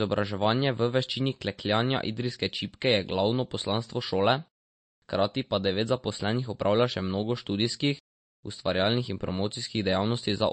Izobraževanje v veščini klekljanja idrijske čipke je glavno poslanstvo šole, hkrati pa devet zaposlenih opravlja še mnogo študijskih, ustvarjalnih in promocijskih dejavnosti za